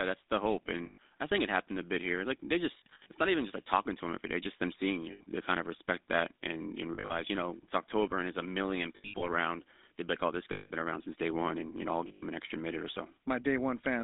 that's the hope, and I think it happened a bit here. Like they just, it's not even just like talking to them every day, just them seeing you. They kind of respect that and, and realize, you know, it's October and there's a million people around. They'd be like, oh, this been around since day one. And, you know, I'll give an extra minute or so. My day one fans